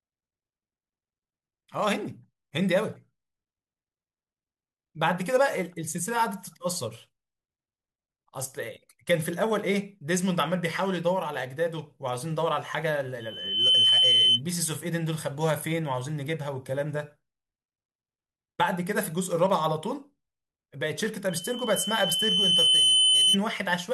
اه هندي هندي قوي بعد كده بقى ال- السلسلة قعدت تتأثر اصل كان في الاول ايه ديزموند عمال بيحاول يدور على اجداده وعاوزين ندور على الحاجه البيسز اوف ايدن دول خبوها فين وعاوزين نجيبها والكلام ده بعد كده في الجزء الرابع على طول بقت شركه ابسترجو بقت اسمها ابسترجو انترتينمنت جايبين واحد عشوائي